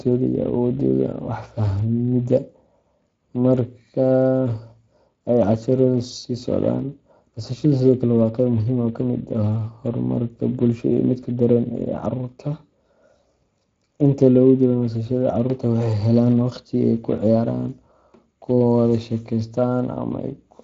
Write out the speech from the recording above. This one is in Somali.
wax fahmidda marka ay casharradu sii socdaan. Nasashadu sidoo kale waa qayb muhiim ah oo ka mid ah horumarka bulsho iyo midka dareenka ee carruurta. Inta lagu jiro nasashada, carruurtu waxay helaan waqti ay ku ciyaaraan, ku wada sheekaystaan ama